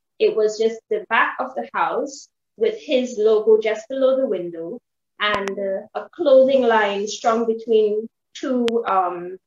it was just the back of the house with his logo just below the window and uh, a clothing line strung between two um,